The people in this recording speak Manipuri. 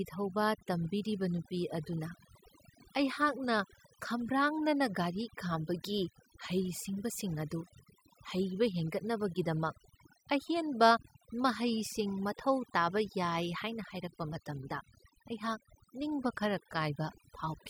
ꯊꯧꯕ ꯇꯝꯕꯤꯔꯤꯕ ꯅꯨꯄꯤ ꯑꯗꯨꯅ ꯑꯩꯍꯥꯛꯅ ꯈꯝꯕ꯭ꯔꯥꯡꯅꯅ ꯒꯥꯔꯤ ꯈꯥꯝꯕꯒꯤ ꯍꯩꯁꯤꯡꯕꯁꯤꯡ ꯑꯗꯨ ꯍꯩꯕ ꯍꯦꯟꯒꯠꯅꯕꯒꯤꯗꯃꯛ ꯑꯍꯦꯟꯕ ꯃꯍꯩꯁꯤꯡ ꯃꯊꯧ ꯇꯥꯕ ꯌꯥꯏ ꯍꯥꯏꯅ ꯍꯥꯏꯔꯛꯄ ꯃꯇꯝꯗ ꯑꯩꯍꯥꯛ ꯅꯤꯡꯕ ꯈꯔ ꯀꯥꯏꯕ ꯐꯥꯎꯈꯤ